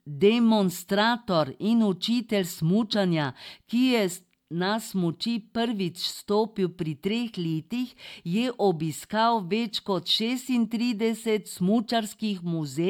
demonstrator in učitelj smučanja, ki je na smuči prvič stopil pri treh letih, je obiskal več kot šestintrideset smučarskih muzejev